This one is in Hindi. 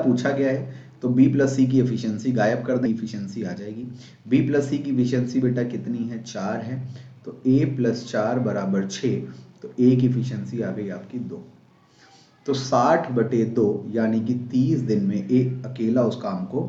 पूछा गया है तो बी प्लस सी की एफिशिएंसी गायब कर एफिशिएंसी आ जाएगी बी प्लस सी की एफिशिएंसी बेटा कितनी है चार है तो ए प्लस चार बराबर छ तो ए की एफिशिएंसी आ गई आपकी दो तो साठ बटे दो यानी कि तीस दिन में ए अकेला उस काम को